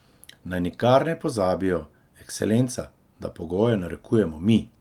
Naj nikar ne pozabijo, Ekscelenca, da pogoje narekujemo mi.